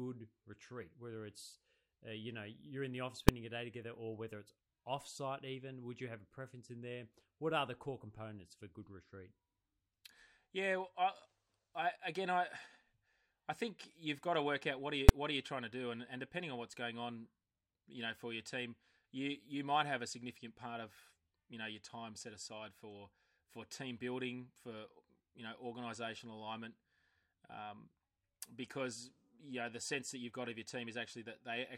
good retreat, whether it's, uh, you know, you're in the office spending a day together or whether it's offsite even. Would you have a preference in there? What are the core components for good retreat? Yeah, well, I, I, again, I, I think you've got to work out what are you what are you trying to do, and, and depending on what's going on, you know, for your team, you you might have a significant part of you know your time set aside for for team building, for you know organisational alignment, um, because you know the sense that you've got of your team is actually that they